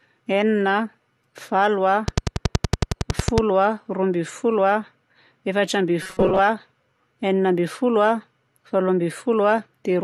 enina, valo a, folo a, roa ambin'ny folo a, efatra ambin'ny folo a, enina ambin'ny folo a, valo ambin'ny folo a, dia